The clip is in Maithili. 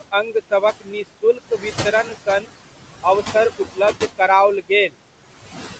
अङ्ग सभक निःशुल्क वितरण सन अवसर उपलब्ध कराओल गेल।